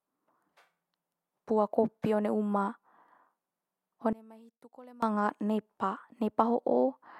pua kopi one mai uma. One mai hitu kole manga nepa, nepa ho'o